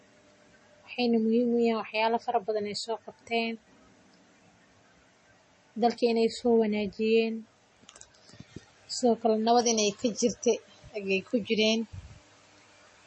ayeey mujini haayan mawada ayeey katalini haaya